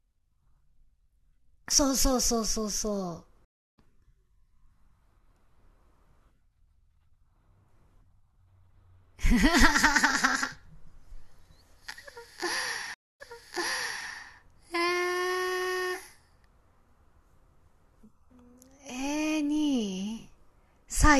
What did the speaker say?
そうそうそうそうそう。えー、えに2埼